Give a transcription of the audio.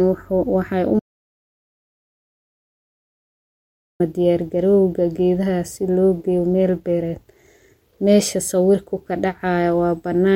waxuu waxeey u diyaar garowga gedaha si loo geeyo meel beereed . Mesha sawirku ka dhacaayo waa